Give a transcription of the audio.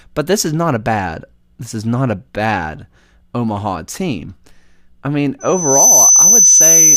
but this is not a bad, this is not a bad Omaha team. I mean, overall, I would say